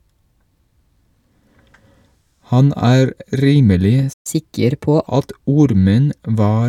Han er rimelig sikker på at ormen var